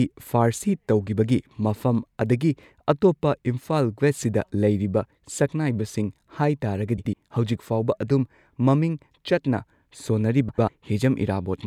ꯐꯥꯔꯁꯤ ꯇꯧꯒꯤꯕꯒꯤ ꯃꯐꯝ ꯑꯗꯒꯤ ꯑꯇꯣꯞꯄ ꯏꯝꯐꯥꯜ ꯋꯦꯁꯠꯁꯤꯗ ꯂꯩꯔꯤꯕ ꯁꯛꯅꯥꯏꯕꯁꯤꯡ ꯍꯥꯢ ꯇꯥꯔꯒꯗꯤ ꯍꯧꯖꯤꯛ ꯐꯥꯎꯕ ꯑꯗꯨꯝ ꯃꯃꯤꯡ ꯆꯠꯅ ꯁꯣꯟꯅꯔꯤꯕ ꯍꯤꯖꯝ ꯢꯔꯥꯕꯣꯠꯅꯤ꯫